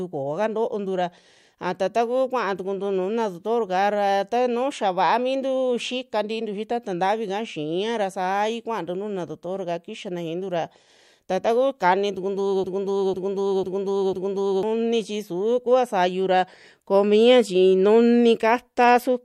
kooka to'ontu ra, a ta taku kuaa tukuntu nujuna doctor kara tanuu xia va'a mintuu xika tiintu xii taata ntavika xiara sa'ai kuantu nujuna doctor kixa xiintu ra, ta taku kani tukuntu nuni chi su'u kua sayu ra ko'o miiya chi nuni kataa